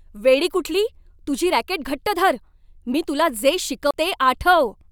वेडी कुठली. तुझी रॅकेट घट्ट धर. मी तुला जे शिकवलंय ते आठव.